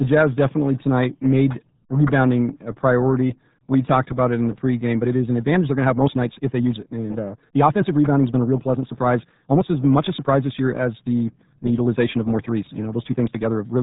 the Jazz definitely tonight made rebounding a priority. We talked about it in the pregame, but it is an advantage they're going to have most nights if they use it. And uh, the offensive rebounding has been a real pleasant surprise, almost as much a surprise this year as the the utilization of more threes. You know, those two things together have really